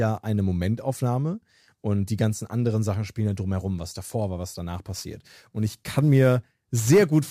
ja eine Momentaufnahme und die ganzen anderen Sachen spielen ja drumherum, was davor war, was danach passiert. Und ich kann mir sehr gut